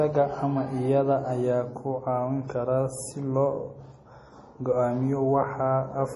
Isaga ama iyada ayaa ku caawin kara si loo go'aamiyo waxa